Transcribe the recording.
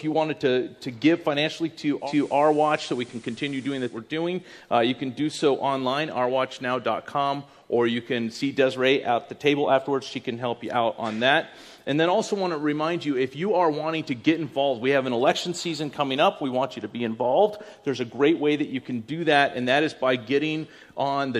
you wanted to, to give financially to Our Watch so we can continue doing the things that we're doing, uh, you can do so online, ourwatchnow.com, or you can see Desiree at the table afterwards. She can help you out on that. And then also want to remind you if you are wanting to get involved, we have an election season coming up. We want you to be involved. There's a great way that you can do that, and that is by getting on the